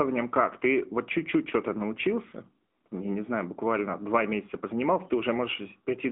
как? Ты вот чуть-чуть что-то научился, я не знаю, буквально два месяца позанимался, ты уже можешь прийти